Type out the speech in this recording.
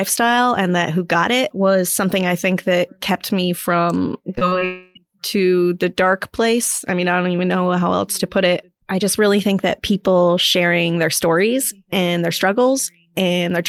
lifestyle and that who got it was something I think that kept me from going to the dark place. I mean, I don't even know how else to put it I just really think that people sharing their stories and their struggles and their